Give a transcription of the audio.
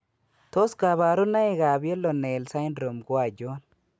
Tos kabarunoik ab Yellow nail syndrome ko achon?